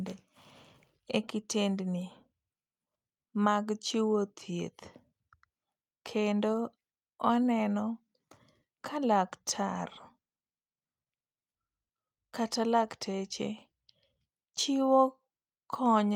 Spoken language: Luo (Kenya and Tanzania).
e kitendni mag chiwo thieth kendo waneno ka laktar kata lakteche chiwo kony